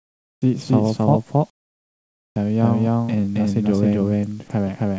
sweet sour pork Tang Yuen and Nasi Goreng Kerang